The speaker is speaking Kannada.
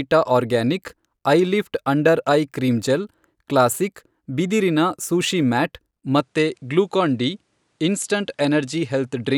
wheat organic, eyelift under eye cream gel, classic ,ಬಿದಿರಿನ ಸೂಶೀ ಮ್ಯಾಟ್ , ಮತ್ತೆ Glucon D ,instant energy health